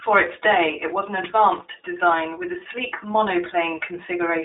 For its day, it was an advanced design, with a sleek monoplane configuration.